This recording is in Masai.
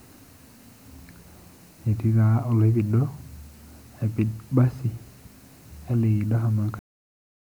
etii taa oloipido apid basi nelido ohomo enkai